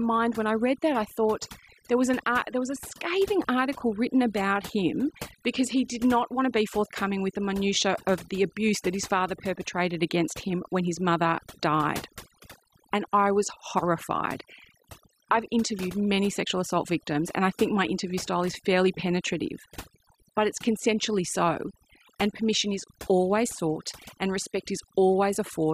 mind when I read that. I thought there was an art, there was a scathing article written about him because he did not want to be forthcoming with the minutia of the abuse that his father perpetrated against him when his mother died, and I was horrified I've interviewed many sexual assault victims, and I think my interview style is fairly penetrative, but it's consensually so. And permission is always sought, and respect is always afforded.